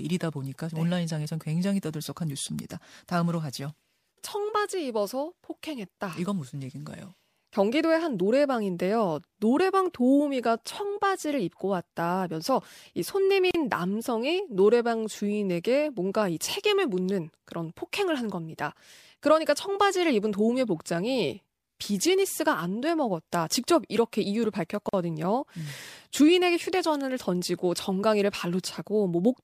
일이다 보니까 네. 온라인상에선 굉장히 떠들썩한 뉴스입니다. 다음으로 가죠. 청바지 입어서 폭행했다. 이건 무슨 얘기인가요? 경기도의 한 노래방인데요. 노래방 도우미가 청바지를 입고 왔다면서 이 손님인 남성이 노래방 주인에게 뭔가 이 책임을 묻는 그런 폭행을 한 겁니다. 그러니까 청바지를 입은 도우미의 복장이 비즈니스가 안 돼 먹었다. 직접 이렇게 이유를 밝혔거든요. 음. 주인에게 휴대전화를 던지고 정강이를 발로 차고 뭐